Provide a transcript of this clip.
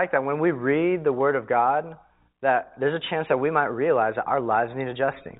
that when we read the Word of God, that there's a chance that we might realize that our lives need adjusting,